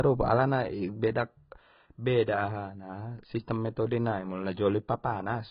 sarupo alana i bedak-beda ahana sistem metode nai molo na jolo i papanas